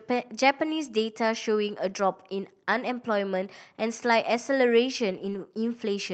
Japan Japanese data showing a drop in unemployment and slight acceleration in inflation